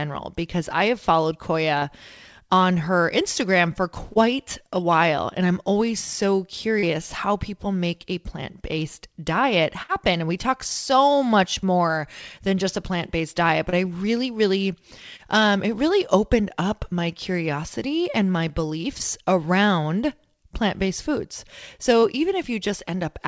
general, because I have followed Koya on her Instagram for quite a while. And I'm always so curious how people make a plant based diet happen. And we talk so much more than just a plant based diet, but I really, really, um, it really opened up my curiosity and my beliefs around plant based foods. So, even if you just end up